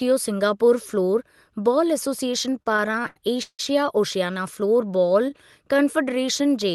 Singapore floor ball association पारां Asia Oceania floor ball confederation जे